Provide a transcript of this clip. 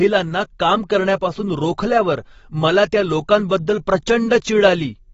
महिलांना काम करण्यापासून रोखल्यावर मला त्या लोकांबद्दल प्रचंड चीड आली.